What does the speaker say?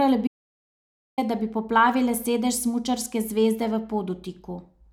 morale da bi poplavile sedež smučarske zveze v Podutiku.